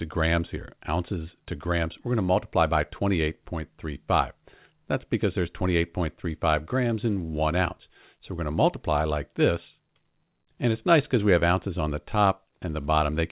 to grams here, ounces to grams, we're going to multiply by 28.35. That's because there's 28.35 grams in one ounce. So we're going to multiply like this. And it's nice because we have ounces on the top and the bottom. They